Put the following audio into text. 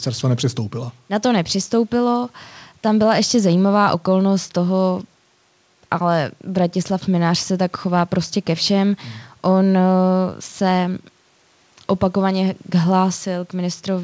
ministerstvo nepřistoupilo. Na to nepřistoupilo. Tam byla ještě zajímavá okolnost toho, ale Bratislav Minář se tak chová prostě ke všem. Mhm. On e, se opakovaně hlásil k ministrovi